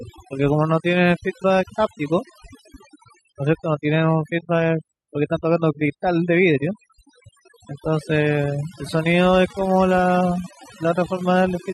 Porque como no tienen feedback áptico, ¿no es cierto? No tienen un feedback porque están tocando cristal de vidrio. Entonces, el sonido es como la, la otra forma de darle